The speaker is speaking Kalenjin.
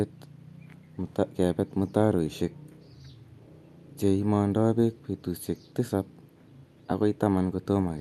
mtaroishek cheimondoi bek betusiek tisab agoi taman kotomo